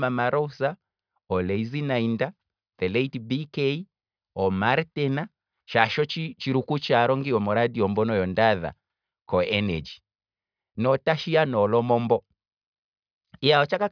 mama rose, olazy nainda, the late bk, omartin shaashi otshi otshiluku tshaalongi yomo radio mbono oyo ndaadha ko energy noo tshiya noromo mbo, iya. otshaka